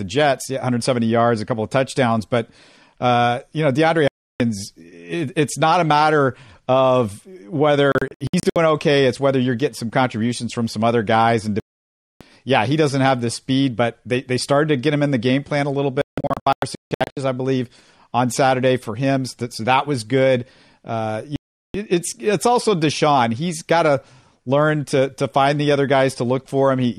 the Jets. 170 yards, a couple of touchdowns, but. Uh, you know, DeAndre Hopkins, it, it's not a matter of whether he's doing okay. It's whether you're getting some contributions from some other guys. And yeah, he doesn't have the speed, but they, they started to get him in the game plan a little bit more. Five or six catches, I believe, on Saturday for him. So that was good. Uh, you it's it's also Deshaun. He's got to learn to to find the other guys to look for him. He